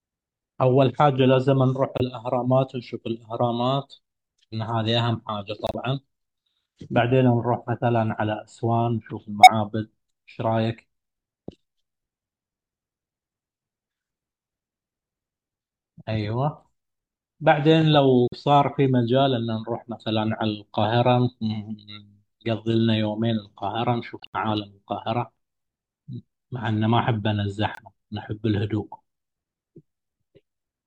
اول حاجة لازم نروح الاهرامات ونشوف الاهرامات ان هذه اهم حاجة طبعا بعدين نروح مثلا على اسوان نشوف المعابد ايش رايك ايوه بعدين لو صار في مجال ان نروح مثلا على القاهرة م- نقضي لنا يومين القاهرة نشوف معالم القاهرة مع ان ما احب انا الزحمة نحب الهدوء